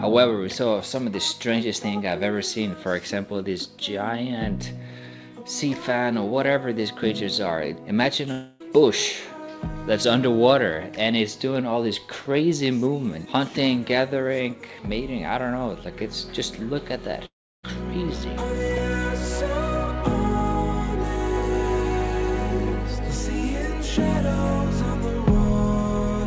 However, we saw some of the strangest thing I've ever seen. For example, this giant sea fan or whatever these creatures are. Imagine bush that's underwater and it's doing all these crazy movement hunting gathering mating i don't know like it's just look at that crazy